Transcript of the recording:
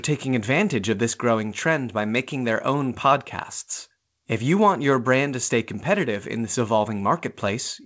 taking advantage of this growing trend by making their own podcasts. If you want your brand to stay competitive in this evolving marketplace,